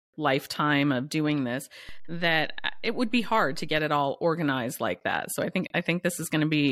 lifetime of doing this that uh, it would be hard to get it all organized like that. So I think I think this is going to be